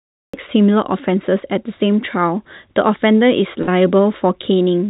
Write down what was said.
six similar offences at the same trial the offender is liable for caning